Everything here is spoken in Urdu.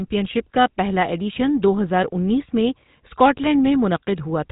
چیمپئن شپ کا پہلا ایڈیشن دو ہزار اُنیس میں اسکاٹ لینڈ میں منعقد ہوا